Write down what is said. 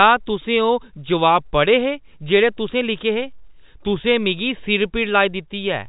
क्या तुसें ओह् जवाब पढ़े हे जेह्ड़े तुसें लिखे हे? तुसें मिगी सिर-पीड़ लाई दित्ती ऐ ।